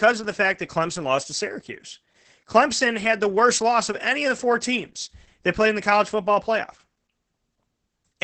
because of the fact that Clemson lost to Syracuse. Clemson had the worst loss of any of the four teams that played in the college football playoff.